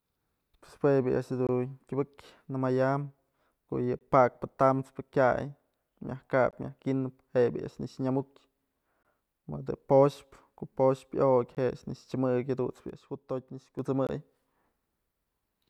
Pues jue bi'ia a'x dun tyubëk nëmayam ko'o yë pakpë tamspë kyay myaj kap myaj kynëpje'e bi'i a'ax nëkxë nyamuk, mëdë poxpë, ko'o poxpë iokyë je'e a'ax nëkx chëmëk jadunt's bi'i a'ax jutotyë nëkx kyusëmëy.